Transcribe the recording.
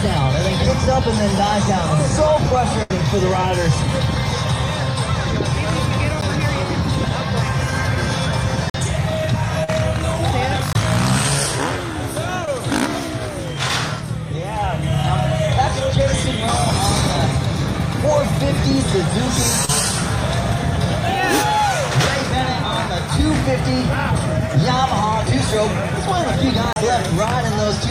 down, and then kicks up and then dies down. It's so frustrating for the riders. Yeah, that's Jason on the 450 Suzuki. Ray Bennett on the 250. Yamaha two-stroke. He's one of the few guys left riding those